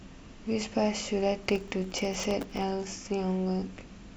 which bus should I take to Chesed El